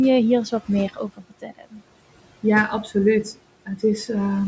je hier eens wat meer over vertellen? Ja, absoluut. Het is ehm,